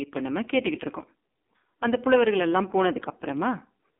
இப்போ நம்ம கேட்டுக்கிட்டு இருக்கோம் அந்த புலவர்கள் எல்லாம் போனதுக்கப்புறமா